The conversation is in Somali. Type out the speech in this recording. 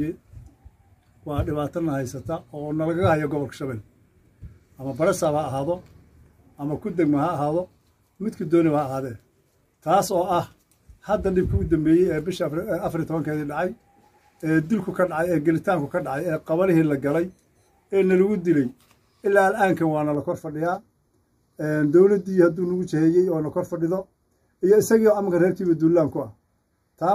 waa dhibaatana haysata oo nalagaga haya gobolka shabeelle ama barasab ha ahaado ama ku degma ha ahaado midka dooniba ha ahaadee taas oo ah hadda dhibkii u dambeeyey ee bisha afariy tobankeedii dhacay ee dilku ka dhacay ee gelitaanku ka dhacay ee qabalihii la galay ee nalagu dilay ilaa al'aankan waana la kor fadhiyaa dowladdii hadduu nagu jaheeyey oo na kor fadhido iyo isagii oo amanka reerkiiba duulaan ku ah taa